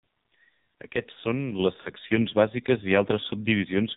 Aquests són les seccions bàsiques i altres subdivisions